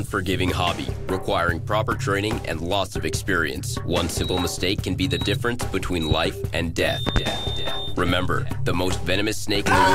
unforgiving hobby, requiring proper training and lots of experience. One simple mistake can be the difference between life and death. death, death Remember, the most venomous snake in the world